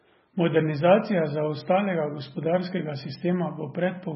Modernizacija zaostalega gospodarskega sistema bo predpogoj